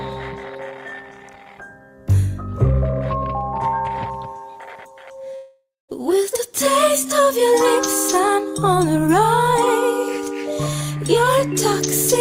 on a ride. You're toxic,